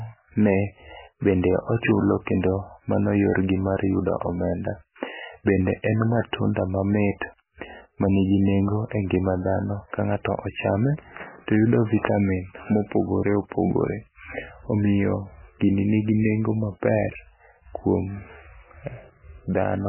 ne bende ochulo kendo mano yorgi mar yudo omenda. Bende en matunda mamit manigi nengo e ngima dhano ka ng'ato ochame to yudo vitamin mopogore opogore. Omiyo ghini nigi nengo maber kuom dhano